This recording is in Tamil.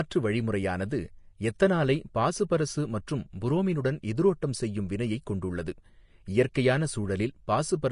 மாற்று வழிமுறையானது எத்தனாலை பாசுபரசு மற்றும் புரோமினுடன் எதிரோட்டம் செய்யும் வினையைக் கொண்டுள்ளது இயற்கையான சூழலில் பாசுபரசு